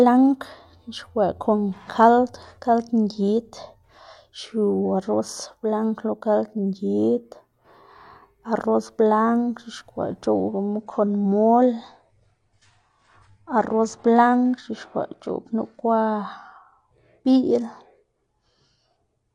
blang c̲h̲ixkwaꞌ kon kald, kald ngid xiu arroz blang lo kald ngid, arroz blang xc̲h̲ixkwaꞌ c̲h̲owgama kon mol, arroz blang xc̲h̲ixkwaꞌ xc̲h̲oꞌb kwa biꞌl,